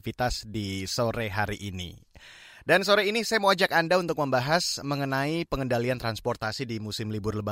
beraktivitas di sore hari ini. Dan sore ini saya mau ajak Anda untuk membahas mengenai pengendalian transportasi di musim libur